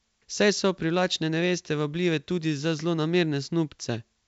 Saj so privlačne neveste vabljive tudi za zlonamerne snubce.